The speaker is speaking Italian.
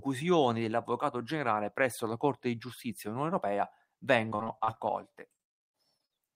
conclusioni dell'Avvocato Generale presso la Corte di Giustizia Unione Europea vengono accolte.